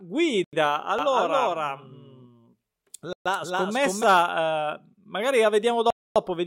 guida. Allora, mm, la scommessa. Eh, magari la vediamo dopo,